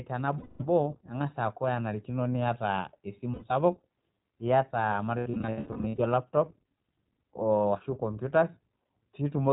tenabo nabo eng'as aaku enarikino niyat esimu sapak iyat matejo nayii entoki naijo laptop aashu computer piitumoki